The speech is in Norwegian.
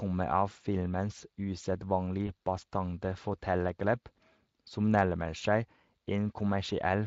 kommer av filmens usedvanlig bastante fortellergrep, som nærmer seg en kommersiell